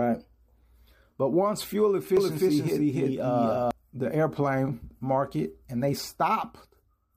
right. But once fuel efficiency hit the uh, the airplane market and they stopped,